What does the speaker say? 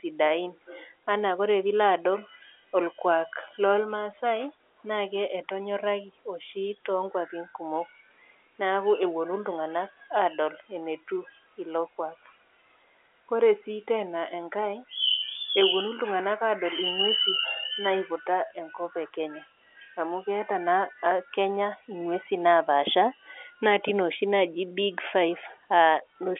sidain anaa pee ilo adol olkwak loolmaasai naa ketonyoraki oshi too inkwapin kumok, neaku epuonu iltung'ana adol enetiu ilo kwaak. Ore sii teena enkai, epuonu iltung'ana adol inguesi naiputa enkop e Kenya, amu keata naa Kenya inguesi napaasha, naatii nooshi naaji Big Five aa